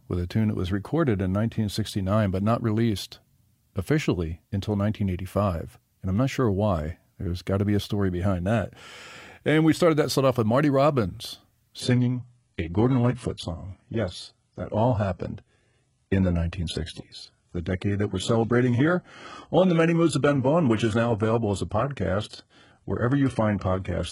with a tune that was recorded in 1969 but not released officially until 1985. And I'm not sure why. There's got to be a story behind that. And we started that set off with Marty Robbins singing a Gordon Lightfoot song. Yes, that all happened in the 1960s the decade that we're celebrating here on The Many Moods of Ben Vaughn, which is now available as a podcast. Wherever you find podcasts